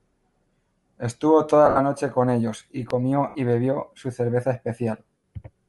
Estuvo toda la noche con ellos y comió y bebió su cerveza especial.